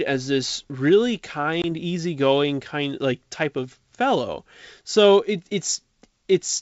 as this really kind, easygoing, kind like type of fellow. So it, it's it's